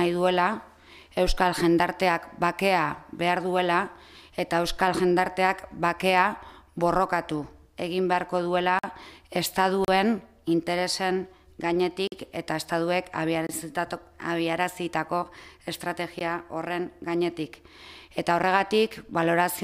duela, Euskal Jendarteak bakea behar duela, eta Euskal Jendarteak bakea borrokatu egin beharko duela estaduen interesen gainetik eta estaduek abiarazitako estrategia horren gainetik. Eta horregatik, valorazio